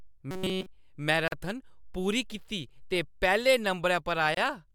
में मैराथन पूरी कीती ते पैह्‌ले नंबरै पर आया।